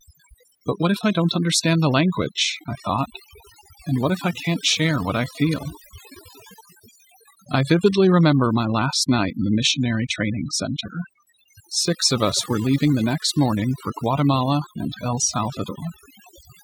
But what if I don't understand the language? I thought. And what if I can't share what I feel? I vividly remember my last night in the Missionary Training Center. Six of us were leaving the next morning for Guatemala and El Salvador.